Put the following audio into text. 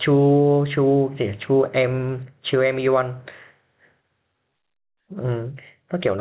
Chu Chu gì Chu Em Chu Em Iwan. Ừm, nó, kiểu,